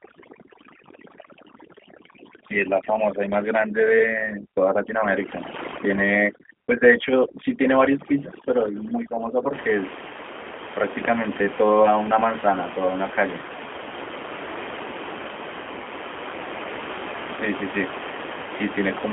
Sí, es la famosa y más grande de toda Latinoamérica. Tiene, pues de hecho, sí tiene varios pisos, pero es muy famosa porque es prácticamente toda una manzana, toda una calle. Sí, sí, sí. Sí, tiene